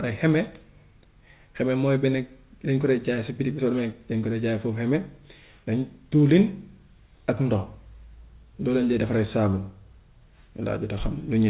xeme, xeme mooy benn dañ ko dee jaay si bitik soo demee dañ ko dee jaay foofu xeme, dañ diwlin ak ndox loolu lañ dee defaree saabu, laa jot a xam nu ñuy